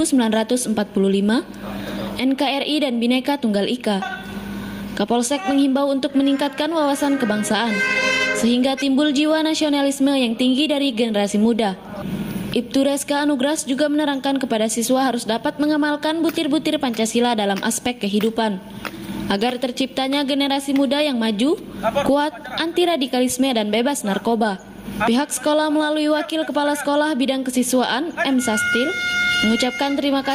1945, NKRI dan Bhinneka Tunggal Ika. Kapolsek menghimbau untuk meningkatkan wawasan kebangsaan, sehingga timbul jiwa nasionalisme yang tinggi dari generasi muda. Reska Anugras juga menerangkan kepada siswa harus dapat mengamalkan butir-butir Pancasila dalam aspek kehidupan, agar terciptanya generasi muda yang maju, kuat, anti radikalisme dan bebas narkoba. Pihak sekolah melalui Wakil Kepala Sekolah Bidang Kesiswaan M. Sastil mengucapkan terima